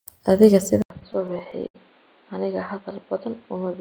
Adhiga sidhas suubix ,aniga hadhal badhaan umabaxnii.